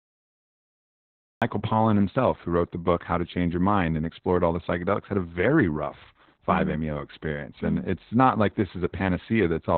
michael pollan himself who wrote the book how to change your mind and explored all the psychedelics had a very rough 5meo mm. experience and mm. it's not like this is a panacea that's